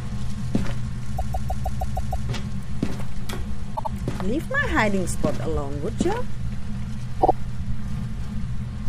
Leave my hiding spot alone, would you?